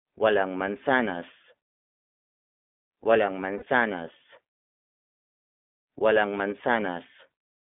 walang mansanas. Walang mansanas. Walang mansanas.